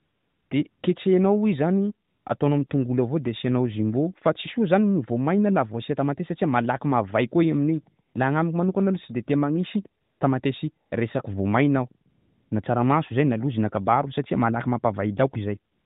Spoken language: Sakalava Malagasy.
de ketrehinao i zany ataonao am'tongolo avao de asianao jumbo fa tsy soa zany ny voamaina laha vao asià tamatesy satsia malaky mavay koa i amin'igny. Laha agnamiko manokana aloha sy de tia magnisy tamatesy resaky voamaina aho na tsaramaso zay na lojy na kabaro satsia malaky mampavay laoky zay.